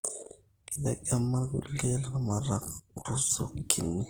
Kietegema irkulie laramatak ruzukini